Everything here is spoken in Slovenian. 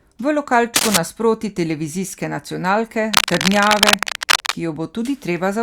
V lokalčku nasproti televizijske nacionalke, trdnjave, ki jo bo tudi treba